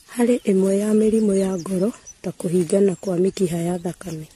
Harĩ ĩmwe ya mĩrimũ ya ngoro ta kũhingana kwa mĩkiha ya thakame.